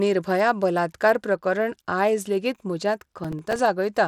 निर्भया बलात्कार प्रकरण आयज लेगीत म्हज्यांत खंत जागयता.